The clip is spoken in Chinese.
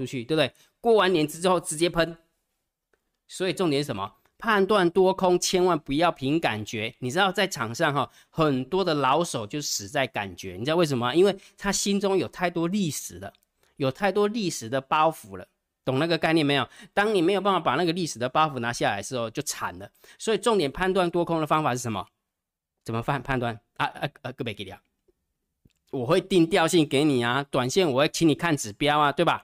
出去，对不对？过完年之后直接喷。所以重点是什么？判断多空千万不要凭感觉，你知道在场上哈很多的老手就死在感觉，你知道为什么？因为他心中有太多历史了，有太多历史的包袱了，懂那个概念没有？当你没有办法把那个历史的包袱拿下来的时候，就惨了。所以重点判断多空的方法是什么？怎么判判断？啊啊啊！个别给掉。我会定调性给你啊，短线我会请你看指标啊，对吧？